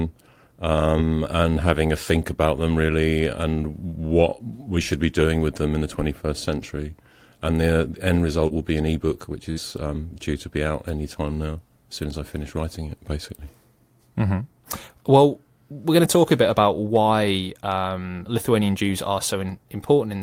um, and having a think about them really and what we should be doing with them in the 21st century. And the end result will be an ebook, which is um, due to be out any time now, as soon as I finish writing it, basically. Mm-hmm. Well, we're going to talk a bit about why um, Lithuanian Jews are so in, important in